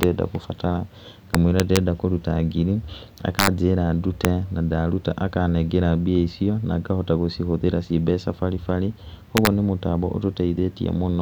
ndĩrabatara, ngamwĩra ndĩrenda kũruta ngiri, akanjĩra ndute, na ndaruta akanengera mbia icio na ngahota gũcihũthĩra ciĩ mbeca baribari, ũguo nĩ mũtambo ũtũteithĩtie mũno,